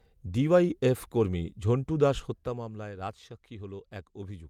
D YF কর্মী ঝণ্টু দাস হত্যা মামলায় রাজসাক্ষী হল এক অভিযুক্ত